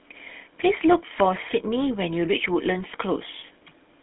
Please Look For Sydnee when YOU REACH Woodlands Close